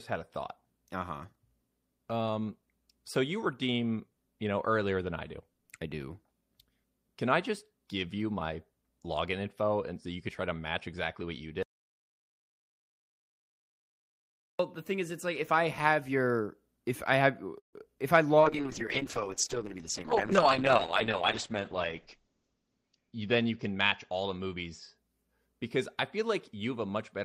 had a thought. Uh huh. Um, so you redeem, you know, earlier than I do. I do. Can I just give you my login info and so you could try to match exactly what you did? well, the thing is it's like if I have your if I have if I log in with your info, it's still going to be the same oh, No, I know. Right? I know. I just meant like you then you can match all the movies because I feel like you have a much better